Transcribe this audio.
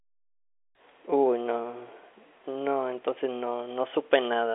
Uy, no, No, entonces no, no supe nada,